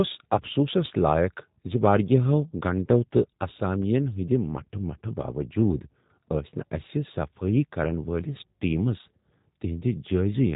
افسوسس لایق زِ وارِیاہو گَنٹَو تہٕ اسامین ہندِ مٹھہٕ مٹھہٕ باوجود ٲسۍ نہٕ اسہِ صفٲیی كرن وٲلِس ٹیمس تِہندِ جٲیز